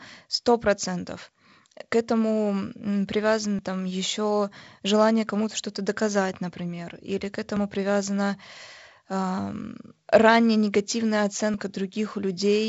сто процентов к этому привязано там еще желание кому-то что-то доказать, например, или к этому привязана э, ранняя негативная оценка других людей,